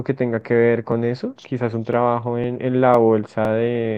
que tenga que ver con eso, quizás un trabajo en, en la bolsa de,